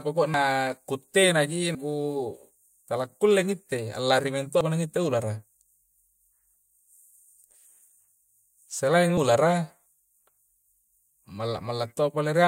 pokokna kuttena ji ku tala kutte nitte allari minto'a punna ngitte ulara selain ulara malla-malla to pole